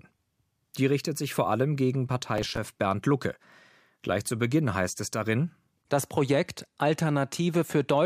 Die richtet sich vor allem gegen Parteichef Bernd Lucke. Gleich zu Beginn heißt es darin, das Projekt Alternative für